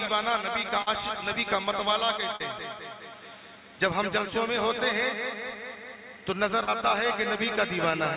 दीवाना नबी का आशिक नबी का मतवाला कहते हैं जब हम जलसों में होते हैं तो नजर आता है कि नबी का दीवाना